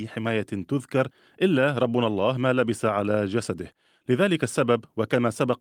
حماية تذكر الا ربنا الله ما لبس على جسده لذلك السبب وكما سبق